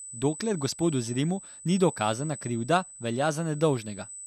Dokler gospodu Zrimu ni dokazana krivda, velja za nedolžnega.